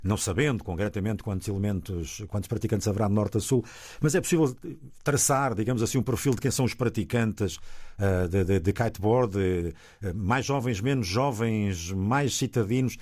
não sabendo concretamente quantos elementos, quantos praticantes haverá de norte a sul, mas é possível traçar, digamos assim, um perfil de quem são os praticantes uh, de, de, de, kiteboard, de, uh, mais jovens, menos jovens, mais cidadinos,